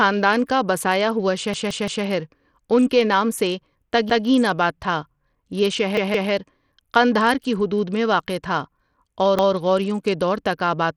خاندان کا بسایا ہوا شہر ان کے نام سے تگین آباد تھا یہ شہر قندھار کی حدود میں واقع تھا اور غوریوں کے دور تک آباد